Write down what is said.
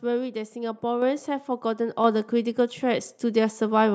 worried that Singaporeans have forgotten all the critical threats to their survival